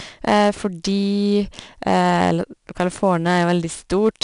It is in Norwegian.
Fordi lo California er jo veldig stort.